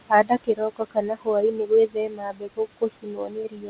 handa kĩroko kana hwaĩnĩ gwĩthema mbegũ gũchinwo ni riũa